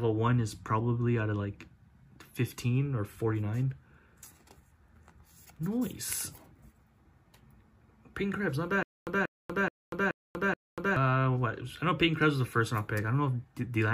level one is probably out of like 15 or 49. Nice. Pink crabs, not bad. uh, what? I know pink Krebs was the first one I picked. I don't know if D